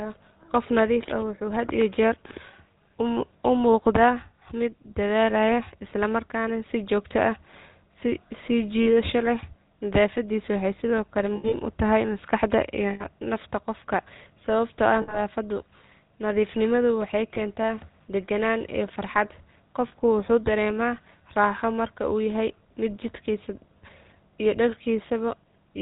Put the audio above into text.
gof nadiif ah wuxu had iyo jeer umugda mid dadalayo islamarkana si jidasha leh, waxay sidhokale muxiim utahay maskaxda iyo nafta gofka sawabto ah nadifnimadu waxay kenta daganan iyo farhat gofku wuxu darema raho marku yahay mid jirkisa iyo darkisa